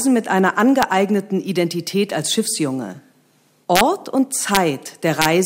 mit einer angeeigneten Identität als Schiffsjunge. Ort und Zeit der Reise